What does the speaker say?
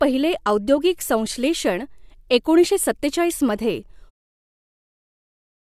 पहिले औद्योगिक संश्लेषण एकोणीसशे सत्तेचाळीस मध्ये हॉफमन ला रोशे